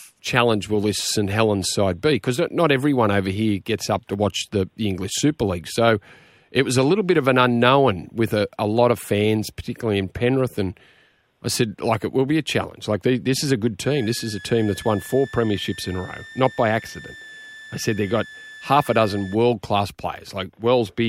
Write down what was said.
challenge will this St Helens side be? Because not everyone over here gets up to watch the, the, English Super League. So it was a little bit of an unknown with a, a lot of fans, particularly in Penrith. And I said, like, it will be a challenge. Like, they, this is a good team. This is a team that's won four premierships in a row, not by accident. I said they got half a dozen world class players like Welsby